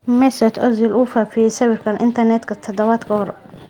Mesut Ozil wuu faafiyey sawirkan internet todobaad ka hor.